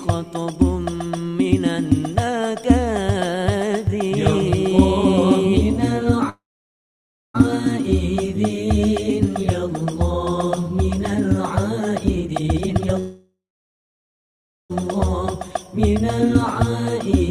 خطب من النكاد يالله من العائدين يالله من العائدين يالله من